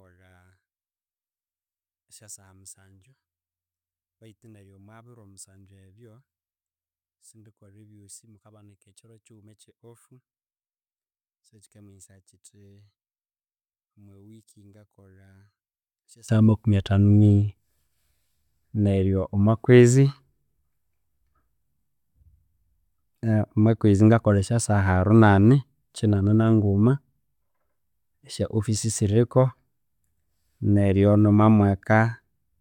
esya saha musangyu, bethu neryo omwa biro musangyu ebyo sindikolha ebyosi mukabanika ekiro kighuma ekye off so kikamangisaya kithi omwa wiki ngakolha esya saha makumi athanu nini neryo omwa kwezi ngakolha esya saha runani kinani na nguma esya off isisiriko neryo no mwa mwaka